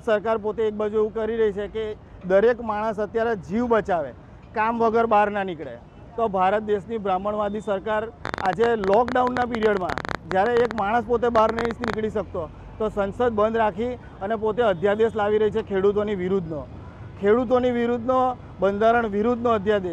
સરકાર પોતે એક બાજુ એવું કરી રહી છે કે દરેક માણસ અત્યારે જીવ બચાવે કામ વગર બહાર ના નીકળે તો ભારત દેશની બ્રાહ્મણવાદી સરકાર આજે લોકડાઉનના પીરિયડમાં જ્યારે એક માણસ પોતે બહાર નહીં નીકળી શકતો તો સંસદ બંધ રાખી અને પોતે અધ્યાદેશ લાવી રહી છે ખેડૂતોની વિરુદ્ધનો ખેડૂતોની વિરુદ્ધનો બંધારણ વિરુદ્ધનો અધ્યાદેશ